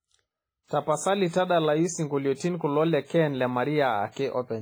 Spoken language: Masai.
tapasali tadalayu isingoliotin kulo le ken le maria ake openy